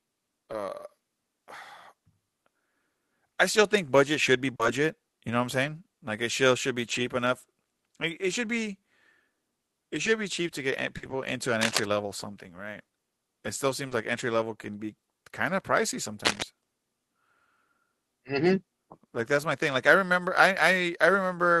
Uh, I still think budget should be budget. You know what I'm saying? Like it still should be cheap enough. Like it should be. It should be cheap to get people into an entry level something, right? it still seems like entry level can be kind of pricey sometimes. Mm-hmm. Like that's my thing. Like I remember, I, I I remember